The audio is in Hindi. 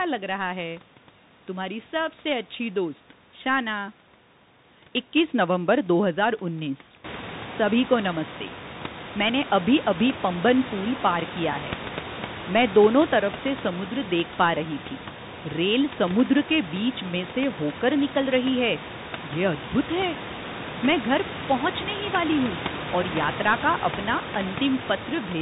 लग रहा है तुम्हारी सबसे अच्छी दोस्त शाना 21 नवंबर 2019 सभी को नमस्ते मैंने अभी अभी पंबन पुल पार किया है मैं दोनों तरफ से समुद्र देख पा रही थी रेल समुद्र के बीच में से होकर निकल रही है यह अद्भुत है मैं घर पहुंचने ही वाली हूँ और यात्रा का अपना अंतिम पत्र